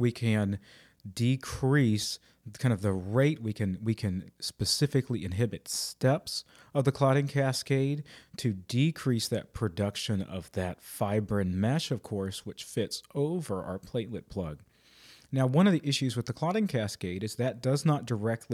we can decrease kind of the rate we can we can specifically inhibit steps of the clotting cascade to decrease that production of that fibrin mesh of course which fits over our platelet plug now, one of the issues with the clotting cascade is that does not directly